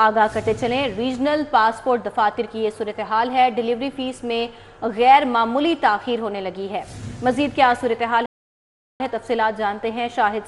आगाह करते चलें रीजनल पासपोर्ट दफातर की ये सूरत हाल है डिलीवरी फीस में गैर मामूली तखिर होने लगी है मजीद क्या सूरत हाल है तफसीत जानते हैं शाहिद